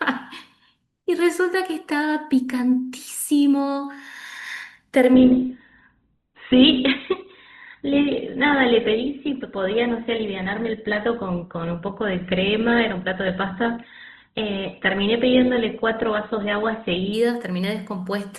Y resulta que estaba picantísimo. Terminé. Sí, le- nada, le pedí si p- podía, no sé, alivianarme el plato con, con un poco de crema, era un plato de pastas. Eh, terminé pidiéndole cuatro vasos de agua seguidos, terminé descompuesta.